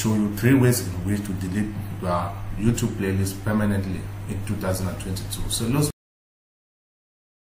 show you three ways in which to delete your youtube playlist permanently in 2022 so let's